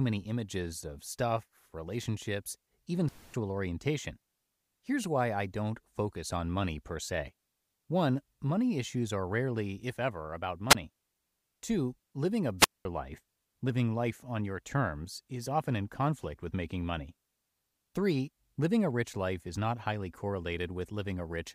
many images of stuff, relationships, even sexual orientation. Here's why I don't focus on money per se. 1. Money issues are rarely, if ever, about money. 2. Living a better life, living life on your terms, is often in conflict with making money. 3. Living a rich life is not highly correlated with living a rich